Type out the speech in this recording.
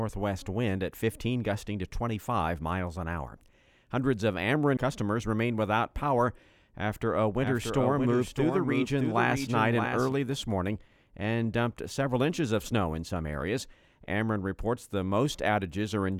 northwest wind at 15, gusting to 25 miles an hour. Hundreds of Ameren customers remain without power after a winter storm moved through the region last night and early this morning and dumped several inches of snow in some areas. Ameren reports the most outages are in